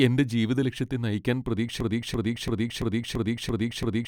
എന്റെ ജീവിതലക്ഷ്യത്തെ നയിക്കാൻ പ്രതീക്ഷയുടെ